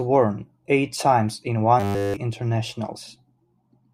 Warne eight times in One-Day Internationals.